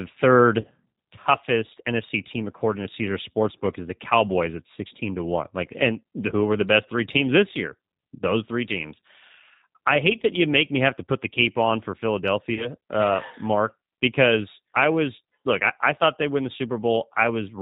third toughest NFC team according to Caesar Sportsbook is the Cowboys at sixteen to one. Like, and who were the best three teams this year? Those three teams. I hate that you make me have to put the cape on for Philadelphia, uh, Marc, because I was look, I, I thought they win the Super Bowl. I was